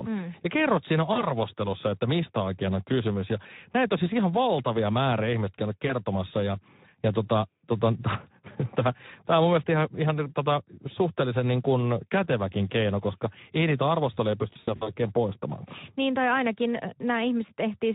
Mm. Ja kerrot siinä arvostelussa, että mistä oikein on kysymys. Ja näitä on siis ihan valtavia määriä ihmiset on kertomassa muassa. Ja, ja tota, tota, tämä on mun mielestä ihan, ihan tota, suhteellisen niin kuin käteväkin keino, koska ei niitä arvosteluja pysty sieltä oikein poistamaan. Niin tai ainakin äh, nämä ihmiset ehtii